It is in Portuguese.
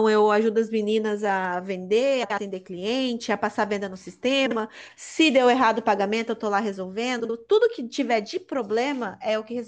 eu ajudo as meninas a vender, a atender cliente, a passar venda no sistema. Se deu errado o pagamento, eu tô lá resolvendo. Tudo que tiver de problema é o que